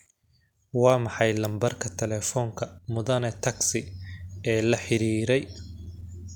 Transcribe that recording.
Waa maxay lambarka taleefanka mudane taxi ee la xiriiray